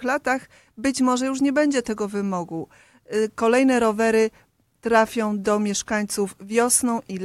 latach być może już nie będzie tego wymogu. Y, kolejne rowery trafią do mieszkańców wiosną i